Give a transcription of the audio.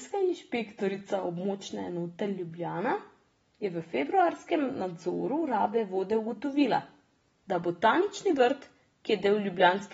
inšpektorica območne enote Ljubljana je v februarskem nadzoru rabe vode ugotovila, da botanični vrt, ki je del ljubljanske